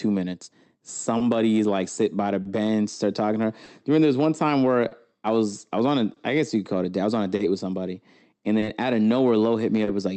two minutes. Somebody like sit by the bench, start talking to her. During there's one time where I was I was on a I guess you call it a date. I was on a date with somebody. And then out of nowhere, Low hit me up. Was like,